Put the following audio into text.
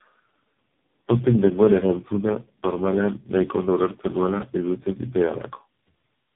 Pozik nengoen erantzuna, normalean, nahiko ondo ulertzen nuela iruditzen zitzaidalako.